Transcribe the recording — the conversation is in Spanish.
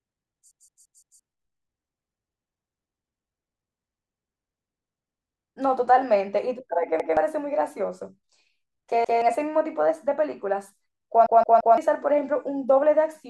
sí, no, totalmente. Y tú sabes que me parece muy gracioso. que en ese mismo tipo de, de películas, cuando van a utilizar, por ejemplo, un doble de